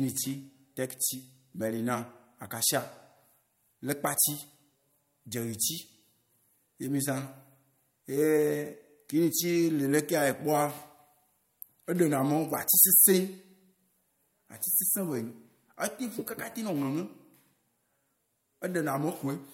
tsi, tɛk tsi, melina, accacia, lekpa tsi, dzeyi tsi, ye mí zã na. Ye kini tsi li ɖekea ekpɔa, eɖe na mɔ. Vɔa atsi sesẽ ye. Atsi sesẽ be nyi. Ete ƒu kaka te nɔ ŋeŋẽ, eɖe na mɔ kpoe.